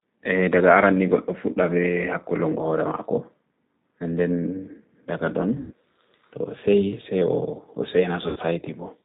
Eeh ɗaga aran ni goɗɗo fuɗɗa ɓe hakkilingo hooremaako nɗen ɗaga ɗon se ha society ɓo